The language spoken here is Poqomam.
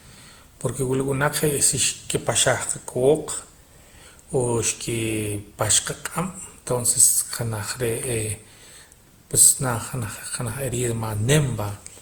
porque wila winaq je' xkipaxaj qa kooq o xkipax qa q'ab' toonses janaj re'ee pues janaj naj herida mas nim va